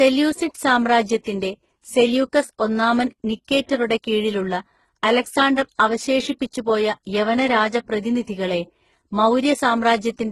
Seleucid സാമ്രാജ്യത്തിൻ്റെ, സെല്യൂക്കസ് ഒന്നാമൻ നിക്കേറ്ററുടെ കീഴിലുള്ള, അലക്സാണ്ടർ അവശേഷിപ്പിച്ചുപോയ യവനരാജപ്രതിനിധികളെ, മൗര്യസാമ്രാജ്യത്തിൻ്റെ